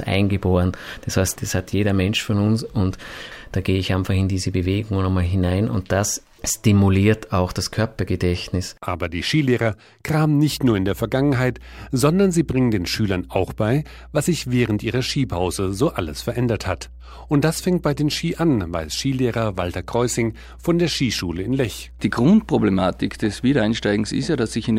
eingeboren. Das heißt, das hat jeder Mensch von uns und da gehe ich einfach in diese Bewegung nochmal hinein und das stimuliert auch das Körpergedächtnis. Aber die Skilehrer kramen nicht nur in der Vergangenheit, sondern sie bringen den Schülern auch bei, was sich während ihrer Skipause so alles verändert hat. Und das fängt bei den Ski an, weiß Skilehrer Walter Kreusing von der Skischule in Lech. Die Grundproblematik des Wiedereinsteigens ist ja, dass sich in